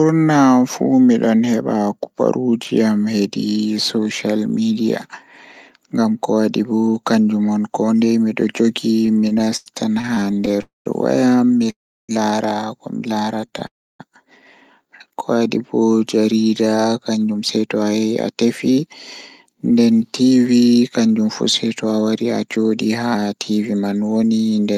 ɓurnaafu miɗon heɓa kubaruji an hedi soshiyal midiya Miɗo waawi jokkude e news ngal e social media, ammaa mi waawi yiɗde e TV kadi. Miɗo njogii waɗde jeydi ko e ngoodi leydi ngal, sabu